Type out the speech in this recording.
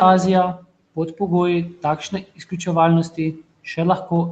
Azija pod pogoji takšne izključevalnosti še lahko